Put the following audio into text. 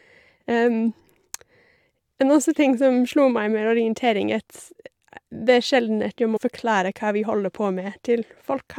En også ting som slo meg med orientering, at det er sjelden at jeg må forklare hva vi holder på med til folk